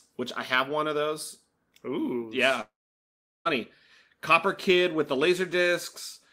which I have one of those. Ooh. Yeah, money. Copper Kid with the laser discs.